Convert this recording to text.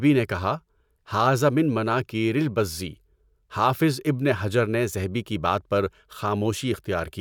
نے کہا "ھٰذَا مِنٔ مَنَاکِیْرِ الٔبَزّي" حافظ ابن حجر نے ذہبی کی بات پر خاموشی اختیار